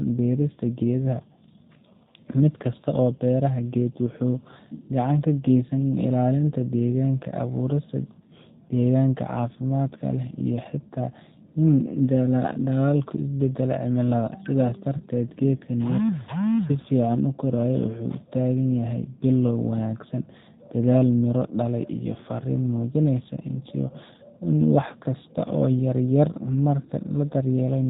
beerista geedaha. Mid kasta oo beera geed wuxuu gacan ka geysanayaa ilaalinta deegaanka, abuurista deegaan caafimaad leh, iyo xitaa la dagaallanka isbedelka cimilada. Sidaas darteed, geedkan yar ee si fiican u koraya wuxuu u taagan yahay bilow wanaagsan, dadaal miro dhalay, iyo fariin muujinaysa in wax kasta oo yaryar marka la daryeelo ay